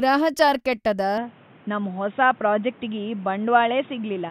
ಗ್ರಹಚಾರ್ ಕೆಟ್ಟದ, ನಮ್ ಹೊಸಾ ಪ್ರೋಜೆಕ್ಟಿಗಿ ಬಂಡ್ವಾಳೇ ಸಿಗ್ಲಿಲ್ಲ.